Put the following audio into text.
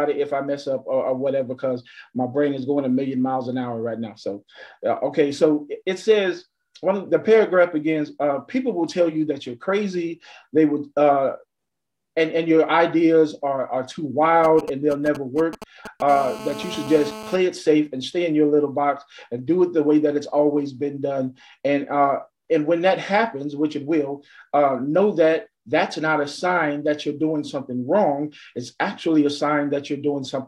it if I mess up or, or, whatever, because my brain is going a million miles an hour right now. So, uh, okay, so it says one the paragraph begins uh, people will tell you that you're crazy they would uh, and and your ideas are are too wild and they'll never work uh, that you should just play it safe and stay in your little box and do it the way that it's always been done and uh, and when that happens which it will uh, know that that's not a sign that you're doing something wrong. It's actually a sign that you're doing something